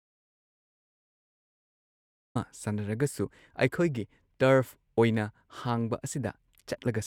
ꯑꯃ ꯁꯥꯟꯅꯔꯒꯁꯨ ꯑꯩꯈꯣꯏꯒꯤ ꯇꯔꯐ ꯑꯣꯏꯅ ꯍꯥꯡꯕ ꯑꯁꯤꯗ ꯆꯠꯂꯒ